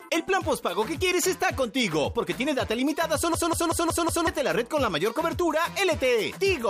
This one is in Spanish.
El plan postpago que quieres está contigo, porque tiene data limitada solo Cámbiate la red con la mayor cobertura LTE. Tigo.